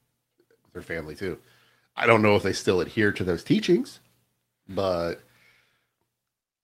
their family too. I don't know if they still adhere to those teachings, but